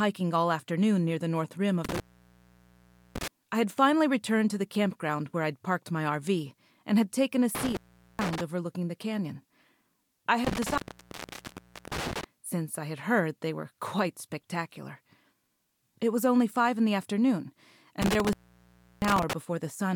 hiking all afternoon near the north rim of I had finally returned to the campground where I'd parked my RV and had taken a overlooking the canyon. I had since I had heard they were quite spectacular. It was only five in the afternoon, and before the sun